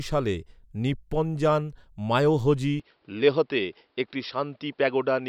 সালে, Nipponzan Myohoji লেহতে একটি শান্তি প্যাগোডা